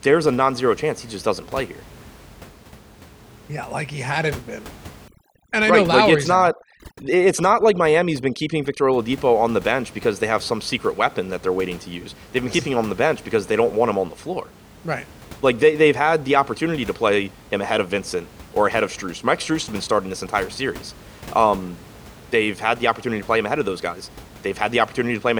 there's a non-zero chance he just doesn't play here yeah like he hadn't been and i right, know like it's not it's not like Miami's been keeping Victor Oladipo on the bench because they have some secret weapon that they're waiting to use. They've been keeping him on the bench because they don't want him on the floor. Right. Like they, they've had the opportunity to play him ahead of Vincent or ahead of Strus. Mike Strus has been starting this entire series. Um, they've had the opportunity to play him ahead of those guys. They've had the opportunity to play him